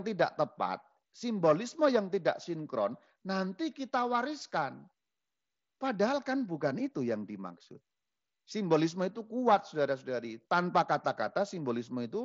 tidak tepat, simbolisme yang tidak sinkron, nanti kita wariskan. Padahal kan bukan itu yang dimaksud. Simbolisme itu kuat, saudara-saudari. Tanpa kata-kata, simbolisme itu